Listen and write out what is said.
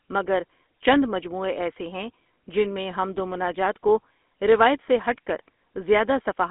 مگر چند مجموعے ایسے ہیں جن میں حمد و مناجات کو روایت سے ہٹ کرزیادہ